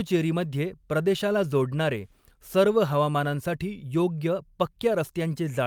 पुद्दुचेरीमध्ये प्रदेशाला जोडणारे, सर्व हवामानांसाठी योग्य पक्क्या रस्त्यांचे